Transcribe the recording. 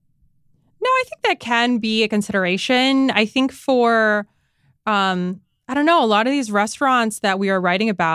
No, I think that can be a consideration. I think for, um, I don't know, a lot of these restaurants that we are writing about,